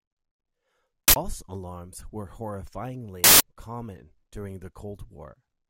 False alarms were horrifyingly common during the Cold War.